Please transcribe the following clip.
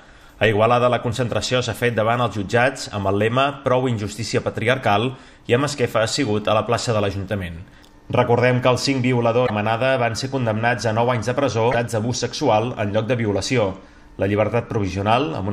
A Igualada la concentració s'ha fet davant els jutjats amb el lema Prou injustícia patriarcal i a Masquefa ha sigut a la plaça de l'Ajuntament. Recordem que els cinc violadors la manada van ser condemnats a nou anys de presó acusats d'abús sexual en lloc de violació. La llibertat provisional, amb